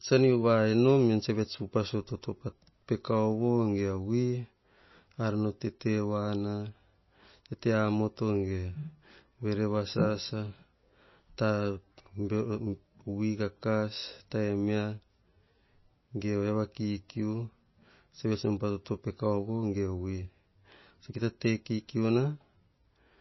Patsan kes yha en, nom. Vets upa yoso atoto pe yui ge kaovo ar no tete yoana. Tete amoto ge, vere yasasa. Ta o bero yui kakas. Ta en mia ge oyik va kiukiu vets nom pa toto pe kaovo ge yuui oyia tsakita kiukiu na